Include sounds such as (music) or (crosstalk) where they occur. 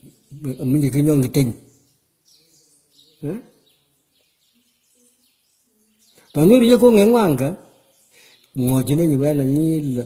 (hesitation) mem. nye kigh nye ngiteny, aah town ye kangengu anga mula chino ngelyon